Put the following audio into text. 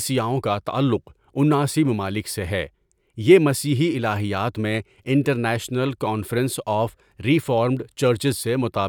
کلیسیاؤں کا تعلق اناسی ممالک سے ہے یہ مسیحی الٰہیات میں international conference of reformed churches سے مطابقت